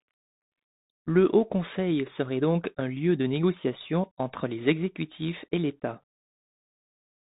Le Haut conseil serait donc un lieu de négociation entre les exécutifs et l’État.